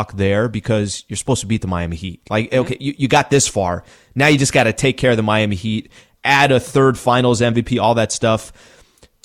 there because you're supposed to beat the Miami Heat. Like okay, you, you got this far. Now you just got to take care of the Miami Heat, add a third Finals MVP, all that stuff.